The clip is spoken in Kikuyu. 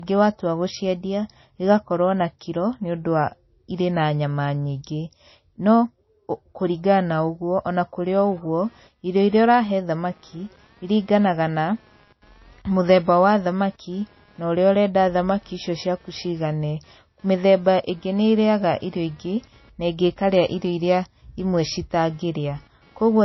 watua gũciendia, igakorwo na kiro nĩ ũndũ wa irĩ na nyama nyingĩ. No kũringana na ũguo, ona kũrĩ o ũguo, irio irĩa ũrahe thamaki, iringanaga na, mũthemba wa thamaki, na ũrĩa ũrenda thamaki icio ciaku ciigane, mĩthemba ĩngĩ nĩ ĩrĩaga irio ingĩ na ĩngĩ ĩkarĩa irio irĩa imwe citangĩrĩa. Kũguo